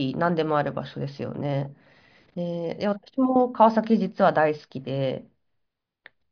い、何でもある場所ですよね。で、で私も川崎実は大好きで、